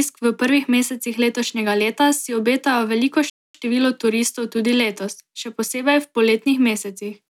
v prvih mesecih letošnjega leta si obetajo veliko število turistov tudi letos, še posebej v poletnih mesecih.